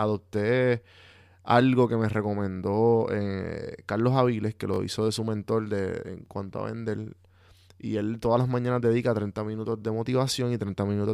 adopté algo que me recomendó eh, Carlos Aviles, que lo hizo de su mentor de, en cuanto a vender. Y él todas las mañanas dedica 30 minutos de motivación y 30 minutos